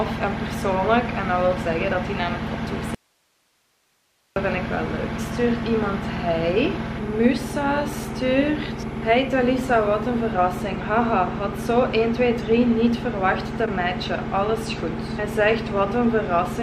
en persoonlijk. En dat wil zeggen dat hij naar mijn tattoos dat vind ik wel leuk. Stuurt iemand hij. Musa stuurt... Hey Talisa, wat een verrassing. Haha, had zo 1, 2, 3 niet verwacht te matchen. Alles goed. Hij zegt wat een verrassing,